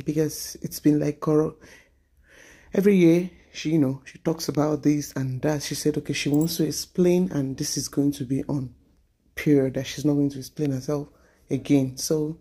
Because it's been like Coral. Every year, she, you know, she talks about this and that. She said, okay, she wants to explain, and this is going to be on period that she's not going to explain herself again. So